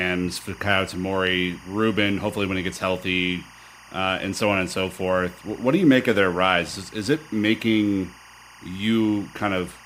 Fikayo Tomori, Ruben, hopefully when he gets healthy, uh, and so on and so forth? What do you make of their rise? Is, is it making you kind of